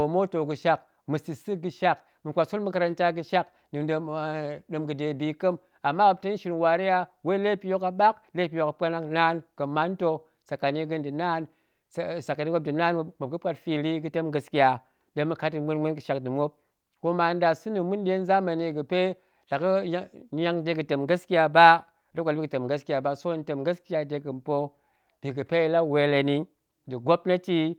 moto ga̱shak, ma̱sa̱sa̱ ga̱shak ma̱kwat sool makaranta ga̱ shak, ɗemga̱de bi kem, ama muop tong shin wariya wei laifi hok aɓak laifi hok apuanang, naan ga̱man ta̱ sakani ga̱ nda̱ naan saka ni muop nda̱ waan muop ga̱puat fili ga̱tem gaski ya doma kat yi ma̱ muen muen ga̱shiak nda̱ muop, kuma nɗasa̱na̱ ma̱nɗe za mani gɗpe, la ga̱niang de ga̱tem gaskiya ba, muop tang kwal yi ga̱tem gaskiya ba so hen tem gaskiya dega̱n pa̱ bi ga̱pe nɗe laweel hen yi ndɗ gwopneti muop